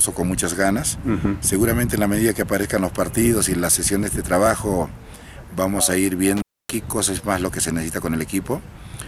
con muchas ganas. Seguramente en la medida que aparezcan los partidos y las sesiones de trabajo, vamos a ir viendo qué cosas más lo que se necesita con el equipo.